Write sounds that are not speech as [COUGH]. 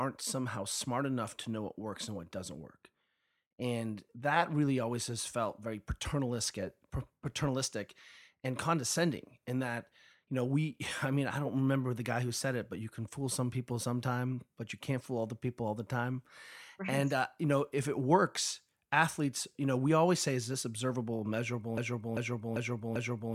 aren't somehow smart enough to know what works and what doesn't work. And that really always has felt very paternalistic, paternalistic and condescending in that, you know, we, [LAUGHS] I mean, I don't remember the guy who said it, but you can fool some people sometime, but you can't fool all the people all the time. Right. And, uh, you know, if it works, athletes you know we always say is this observable measurable